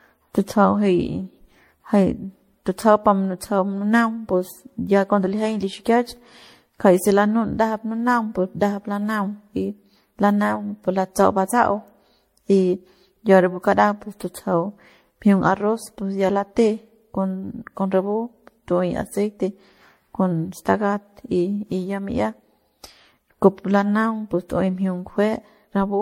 tutsajau jay pa munutsajau mununaung pus ya cuando lijiañ li xikiach jay se lanun ndajap mununaung pus ndajap lanaung y lanaung pu latsau batsa'au y ya rapu kara pus tutsajau mjiung arroz pus ya lete con con rapu tu'uey aceite con stakat y y ya mi'ia kujupu lanaung pus tu'uey mjiun ngujue rapu.